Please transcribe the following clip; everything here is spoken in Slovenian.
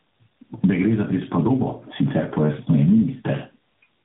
Da gre za prispodobo, sicer pojasnjuje minister.